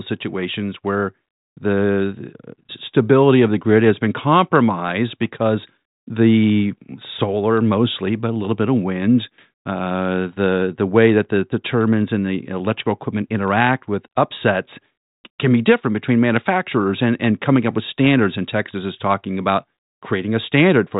of situations where the, the uh, stability of the grid has been compromised because the solar mostly, but a little bit of wind, uh, the the way that the, the turbines and the electrical equipment interact with upsets can be different between manufacturers and and coming up with standards. And Texas is talking about creating a standard for